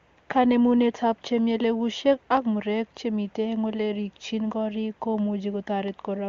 Kanemunetab chemelyegushek ak murek chemite eng' ole rikchin korik komuchi kotoret kora